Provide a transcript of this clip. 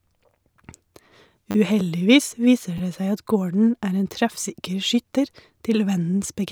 Uheldigvis viser det seg at Gordon er en treffsikker skytter, til vennens